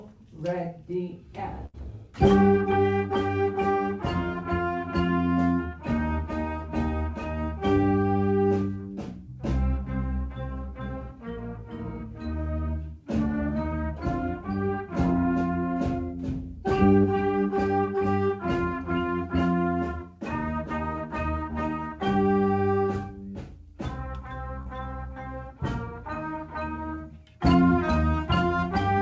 ready, and. thank you